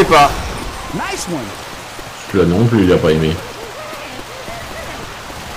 pas. Je là non plus, il a pas aimé.